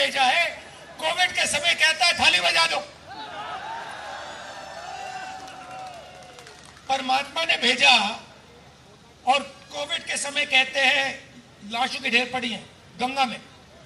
भेजा है कोविड के समय कहता है थाली बजा दो परमात्मा ने भेजा और कोविड के समय कहते हैं लाशों की ढेर पड़ी है गंगा में